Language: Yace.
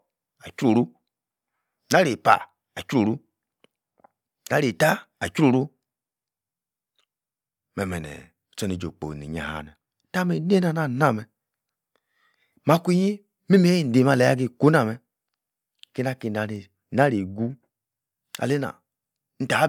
ah-juruo-oru nara-eipa ah-jruo-oru nara-eitta ah-jruo-oru meh-meh neeh or-tchorneijei okpo ini-nyaba meh tah meh-eineina nah ali-nah-meh, makwinyi mimei indim alah-gi kuna-meh keina-ki nani nara-eigu aleina, nittah